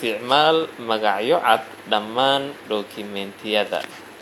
isticmaal magacyo cad dhammaan dukumeentiyada.